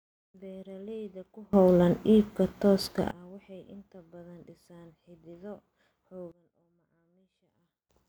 Beeralayda ku hawlan iibka tooska ah waxay inta badan dhisaan xidhiidho xoogan oo macaamiisha ah.